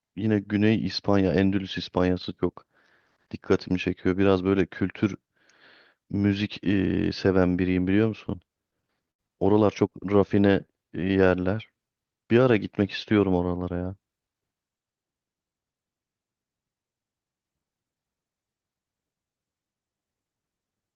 yine Güney İspanya, Endülüs İspanyası çok dikkatimi çekiyor. Biraz böyle kültür, müzik e, seven biriyim biliyor musun? Oralar çok rafine yerler. Bir ara gitmek istiyorum oralara ya.